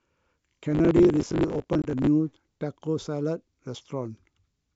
Kennedy recently opened a new Taco Salad restaurant